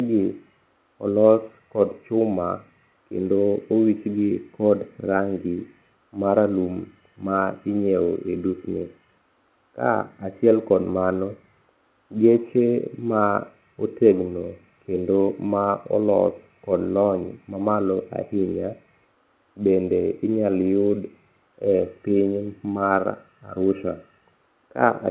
olos kod chuma kendo owichgi kod rangi maralum ma inyieo e dukni. Kaachiel kod mano, geche ma otegno kendo ma olos kod lony mamalo ahinya bende inyal yud e piny mar Arusha. Kaachiel